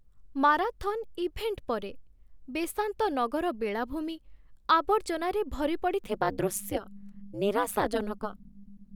Marathon event ପରେ, ବେସାନ୍ତ ନଗର ବେଳାଭୂମି ଆବର୍ଜନାରେ ଭରିପଡ଼ିଥିବା ଦୃଶ୍ୟ ନିରାଶାଜନକ।